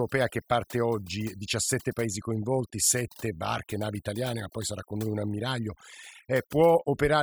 europea che parte oggi, 17 paesi coinvolti, 7 barche, navi italiane, ma poi sarà con noi un ammiraglio, eh, può operare